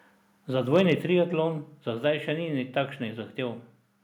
Za dvojni triatlon za zdaj še ni takšnih zahtev.